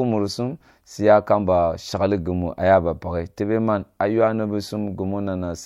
kumursum suyakam ba shekli gimu ya ba paghe tebe man? Ah ywa ni bi sum gimunana su